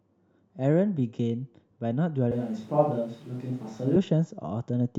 Aaron began by not dwelling on his problems looking for solutions or alternatives